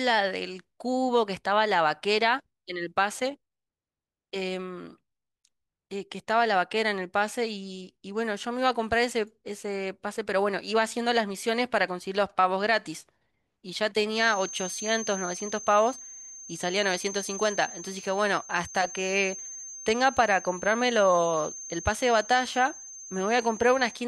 la del cubo que estaba la vaquera en el pase, em, eh, que estaba la vaquera en el pase y, y bueno, yo me iba a comprar ese, ese pase, pero bueno, iba haciendo las misiones para conseguir los pavos gratis. y ya tenía ochocientos novecientos pavos y salía novecientos cincuenta Entonces dije, bueno, hasta que tenga para comprarme lo- el pase de batalla, me voy a comprar una skin